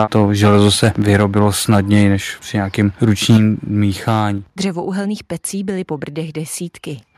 to železo se vyrobilo snadněji než při nějakým ručním dmíchání. Dřevouhelných pecí byly po brdech desítky.